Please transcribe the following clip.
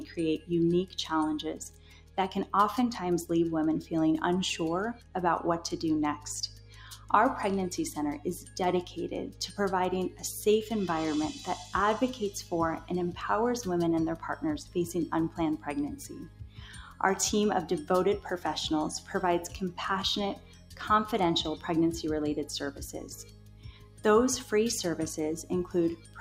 create unique challenges that can oftentimes leave women feeling unsure about what to do next. Our Pregnancy Center is dedicated to providing a safe environment that advocates for and empowers women and their partners facing unplanned pregnancy. Our team of devoted professionals provides compassionate, confidential pregnancy related services. Those free services include